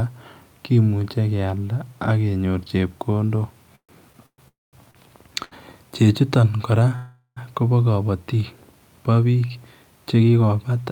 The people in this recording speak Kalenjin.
komuchei keyalda akenyoor chepkondok che chutoon kora kobaa kabatiik ,bo biil che kikobaat